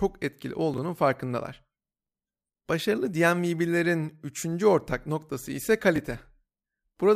çok etkili olduğunun farkındalar. Başarılı DMVB'lerin üçüncü ortak noktası ise kalite.